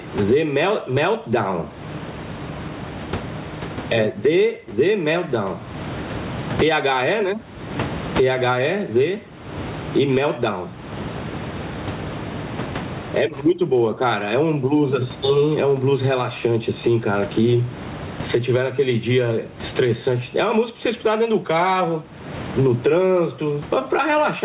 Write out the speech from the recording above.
The Mel- Meltdown. É The, The Meltdown. T-H-E, né? T-H-E, The e Meltdown. É muito boa, cara. É um blues assim, é um blues relaxante assim, cara, que se você tiver naquele dia estressante, é uma música pra você escutar dentro do carro, no trânsito, pra, pra relaxar